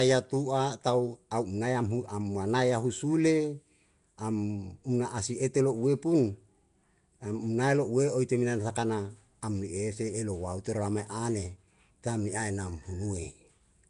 yatu'a tau au umnayam hu am wanaya husule am una asi ete lo'ue pun am unae lo'ue oete minan sakana am li ese elo wau tura mae ane tam mi ae nam hunue